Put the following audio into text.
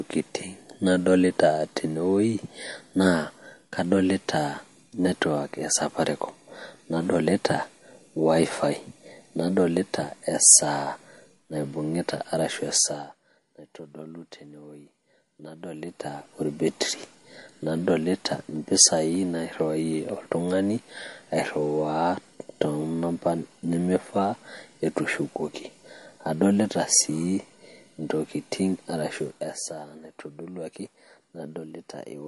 ntokitin nadolita tene wueji, naa kadolita network e safaricom, nadolita wifi, nadolita esaa naibung`ita arashu esaa naitodolu tenewueji. Nadolita olbetiri, nadolita mpisai nairiwayie oltung`ani airiwaa too namba nimifaa etushukuoki, adolita sii ntokitin arashu esaa naitodoluaki nadolita